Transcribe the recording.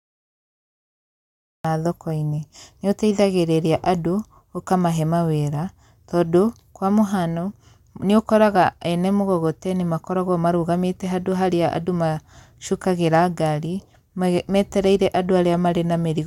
thoko-inĩ. Nĩ ũteithagĩrĩria andũ ũkamahe mawĩra, tondũ kwa mũhano, nĩ ũkoraga ene mũgogoteni makoragwo marũgamĩte handũ harĩa andũ macukagĩra ngari, metereire andũ arĩa marĩ na mĩrigo